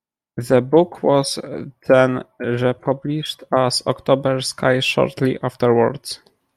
The book was then re-published as "October Sky" shortly afterwards.